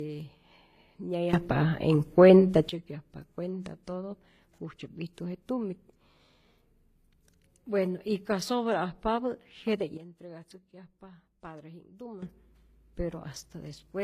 nyayajpa en cuenta, tzyäjkyajpa cuenta todo, jujtzye'p ijtu je tumit, bueno y ka sobra'ajpapä jete 'yentregatzäjkyajpa padreji'knhtumä, pero hasta despues